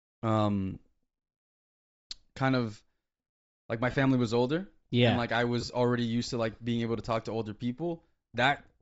um kind of like my family was older. Yeah. And like I was already used to like being able to talk to older people. That